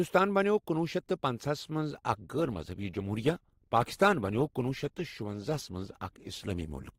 ہندوستان بنیٛوو کُنوُھ شیٚتھ پنژاہس منٛز اکھ غٲر مذہبی جمہوٗرِیہ، پاکستان بنیٛوو کُنوُھ شیٚتھ شُونٛزاہسَ منٛز اکھ اسلٲمی مُلُک۔